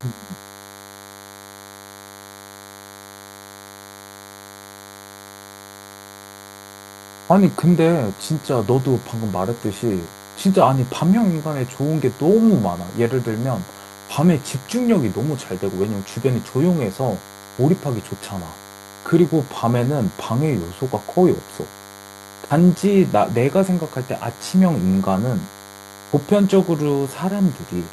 아니, 근데 진짜 너도 방금 말했듯이 진짜 아니, 밤형 인간의 좋은 게 너무 많아. 예를 들면 밤에 집중력이 너무 잘 되고 왜냐면 주변이 조용해서 몰입하기 좋잖아. 그리고 밤에는 방해 요소가 거의 없어. 단지 나, 내가 생각할 때 아침형 인간은 보편적으로 사람들이